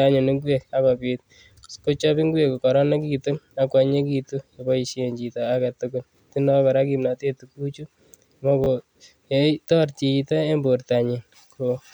anyun ingwek ak kopit kochop ingwek kokororonekitu ak kwanyinyekitu koboien chito agetugul. Tindo kora kimnatet tuguchu ogotoreti chito eng bortanyin